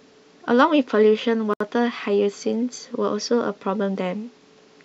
along with pollution water hyacinths were also a problem then